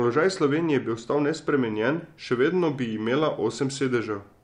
Položaj Slovenije bi ostal nespremenjen, še vedno bi imela osem sedežev.